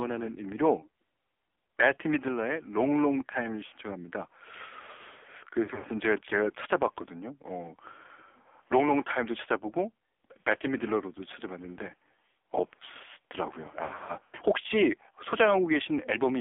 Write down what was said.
기원하는 의미로 배트 미들러의 롱롱 타임을 신청합니다. 그래서 저는 제가, 제가 찾아봤거든요. 어, 롱롱 타임도 찾아보고 배트 미들러로도 찾아봤는데 없더라고요. 아, 혹시 소장하고 계신 앨범이